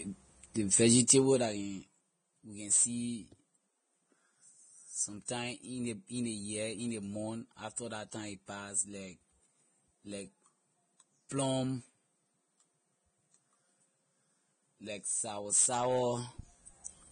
ley vegetable la can we can see sometime in ley in ley year in ley month after la time a pass like like plum like sour sour